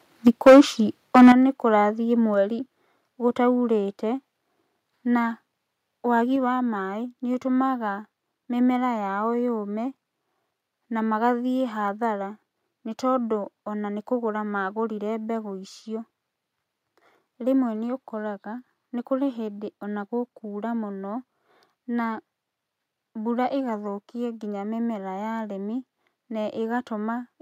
thikũ ici ona nĩ kũrathiĩ mweri gũtaurĩte, na wagi wa maĩ nĩ ũtũmaga mĩmera yao yũme na magathiĩ hathara, nĩ tondũ ona nĩ kũgũra magũrire mbegũ ico. Rĩmwe nĩ ũkoraga nĩ kũrĩ hĩndĩ ona gũkura mũno na mbura ĩgathũkia kinya mĩmera ya arĩmi na ĩgatũma